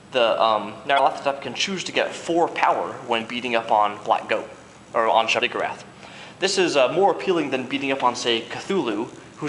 the um, Nyarlathotep can choose to get four power when beating up on Black Goat or on Shub-Niggurath. This is uh, more appealing than beating up on, say, Cthulhu, whose